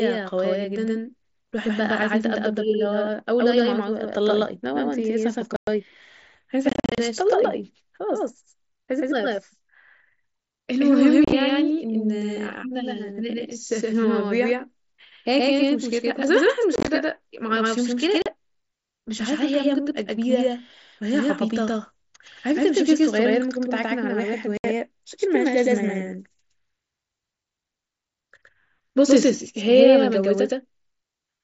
عائلية قوية جدا الواحد بقى عارف انت أبدأ بيه اللي هو أول رأي معروفة بقى اتطلقي لو انت لسه هتفكري عايزة هتناقش اتطلقي خلاص عايزة نقف المهم يعني ان قعدنا نتناقش في المواضيع هي كانت مشكلتها بس انا حسيت إن مشكلتها معرفش هي مشكلة مش عارفة هي ممكن تبقى كبيرة وهي عبيطة عارفة انت المشاكل الصغيرة ممكن تكون بتعكن على الواحد وهي مشاكل ملهاش لازمة يعني بص يا ستي هي متجوزة